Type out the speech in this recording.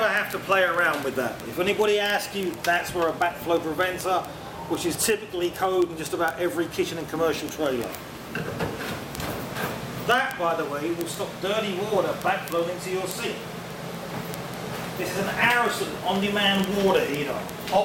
have to play around with that. If anybody asks you, that's where a backflow preventer, which is typically code in just about every kitchen and commercial trailer. That, by the way, will stop dirty water backflowing into your sink. This is an Ariston on-demand water heater. Hot